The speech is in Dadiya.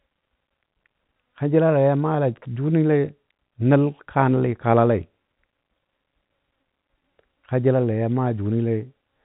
ka jəlale ya maala jʊnile nəl kaa nəli kalalei. Ka jəlale ya maa jʊnile